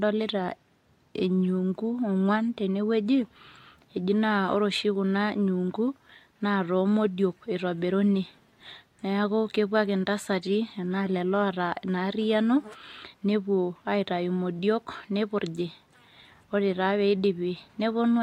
kadolita enyuunku ogwan tenewueji eji naa ore oshi kuna nyuunku naa toomodiok itobiruni niaku kepuo ake intasati anaa lelo oota ina ariano , nepuo aitayu imodiok , nipurji , ore taa pidipi neponu